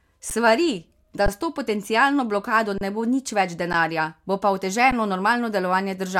Svari, da s to potencialno blokado ne bo nič več denarja, bo pa oteženo normalno delovanje